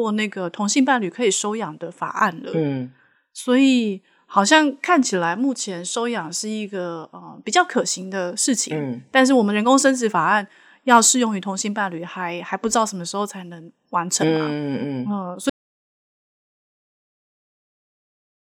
过那个同性伴侣可以收养的法案了，嗯，所以好像看起来目前收养是一个呃比较可行的事情，嗯，但是我们人工生殖法案要适用于同性伴侣还还不知道什么时候才能完成啊。嗯嗯嗯，所